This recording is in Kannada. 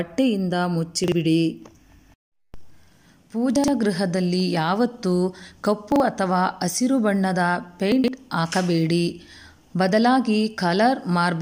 ಬಟ್ಟೆಯಿಂದ ಮುಚ್ಚಿಬಿಡಿ ಪೂಜಾ ಗೃಹದಲ್ಲಿ ಯಾವತ್ತೂ ಕಪ್ಪು ಅಥವಾ ಹಸಿರು ಬಣ್ಣದ ಪೇಂಟ್ ಹಾಕಬೇಡಿ ಬದಲಾಗಿ ಕಲರ್ ಮಾರ್ಬಲ್